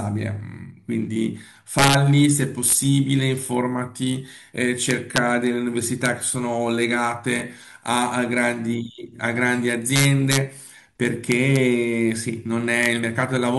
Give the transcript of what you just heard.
indispensabile. Quindi falli se possibile, informati, eh, cerca delle università che sono legate a, a grandi, a grandi aziende, perché sì, non è- il mercato del lavoro